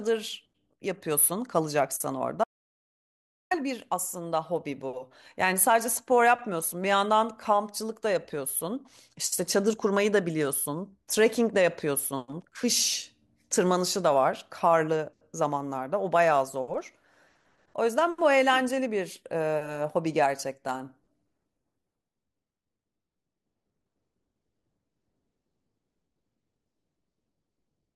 çadır yapıyorsun kalacaksan orada. bir aslında hobi bu. Yani sadece spor yapmıyorsun. Bir yandan kampçılık da yapıyorsun. İşte çadır kurmayı da biliyorsun. Trekking de yapıyorsun. Kış Tırmanışı da var karlı zamanlarda. O bayağı zor. O yüzden bu eğlenceli bir e, hobi gerçekten.